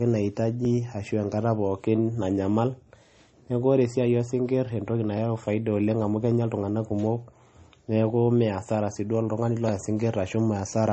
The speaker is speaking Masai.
naitaji ashu enkata pookin nanyamal . Niaku ore esiai osinkir entoki nayau faida oleng amu kenya iltunganak kumok niaku mme asara siduo oltungani loya sinkir ashu mmee asara